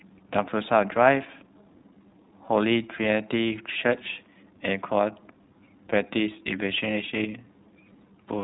Tembusu Drive Holy Trinity Church and Corrupt Practice Investigation